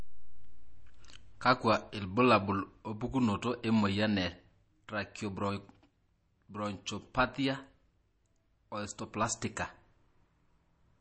kakua ilbulabul opukunoto emoyian e Tracheobronchopathia osteoplastica?